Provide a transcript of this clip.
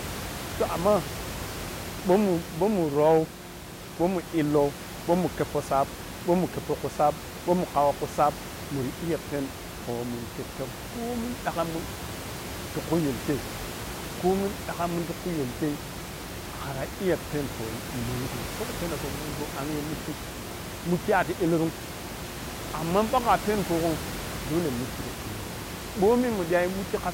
toh amma ɓou boumun rrou ɓou mun illou, bou mun khebpo sab, ɓou mun khebpo khu sab khau khu sab mura iya penni weh woh munyigi kei pɛp komin ƌagham mun tukhu yelkei, komun dagham mun tu khu yel kei khana iya peni poh molguo ɓou khu pɛni poh molgwo angyi mulkim, mikki ari illurum amman ɓakha pɛni khugwo dole mokki ta illuru ɓomi mun diya angyi mukki kha